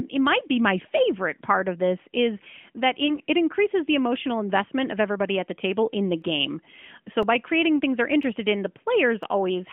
it might be my favorite part of this is that in, it increases the emotional investment of everybody at the table in the game. So by creating things they're interested in, the players always